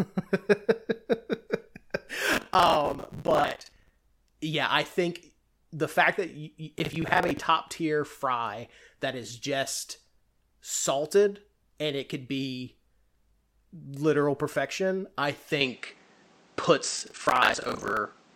um, but yeah, I think the fact that if you have a top tier fry that is just salted and it could be literal perfection, I think puts fries over